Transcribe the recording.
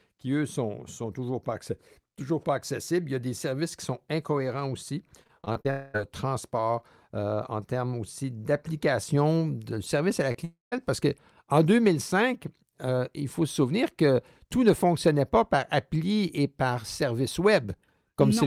qui, eux, sont, sont toujours, pas toujours pas accessibles. Il y a des services qui sont incohérents aussi en termes de transport, euh, en termes aussi d'application, de service à la clientèle, parce que en 2005, euh, il faut se souvenir que tout ne fonctionnait pas par appli et par service web, comme c'est